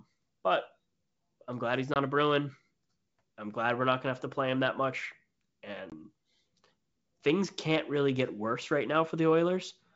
but I'm glad he's not a Bruin. I'm glad we're not gonna have to play him that much. And things can't really get worse right now for the Oilers.